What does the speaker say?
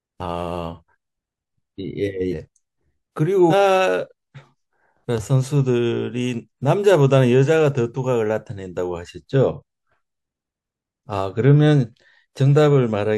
아, 예, 예. 그리고 우리나라 선수들이 남자보다는 여자가 더 두각을 나타낸다고 하셨죠? 아, 그러면 정답을